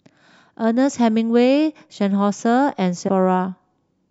Ernest Hemingway Seinheiser and Sephora